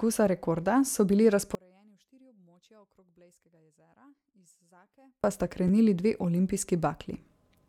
rekorda, so bili razporejeni v štiri območja okrog Blejskega jezera, iz Zake pa sta krenili dve olimpijski bakli.